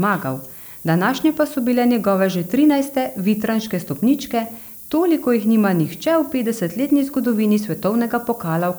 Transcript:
zmagal, današnje pa so bile njegove že trinajste vitranške stopničke, toliko jih nima nihče v petdesetletni zgodovini svetovnega pokala v